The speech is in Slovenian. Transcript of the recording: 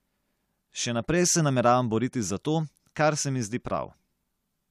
Še naprej se nameravam boriti za to, kar se mi zdi prav.